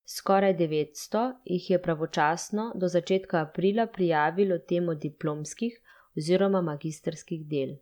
Skoraj devetsto jih je pravočasno do začetka aprila prijavilo temo diplomskih oziroma magistrskih del.